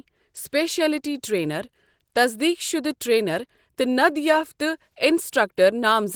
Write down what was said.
speciality trainer, تصدیٖق شُدٕ trainer تہٕ ند یافتہٕ اِنسٹرکٹَر نامزد